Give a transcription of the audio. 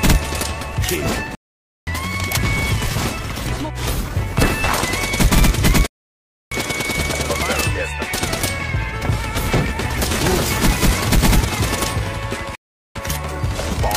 Kill.